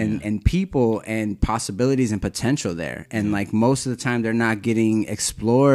and, and people and possibilities and potential there. And, like, most of the time, they're not getting explored